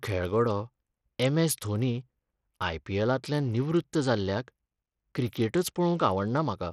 खेळगडो M. S. Dhoni आयपीएलांतल्यान निवृत्त जाल्ल्याक क्रिकेटच पळोवंक आवडना म्हाका.